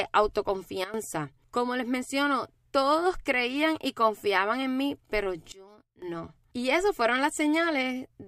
autoconfianza. Como les menciono, todos creían y confiaban en mí, pero yo no. Y esas fueron las señales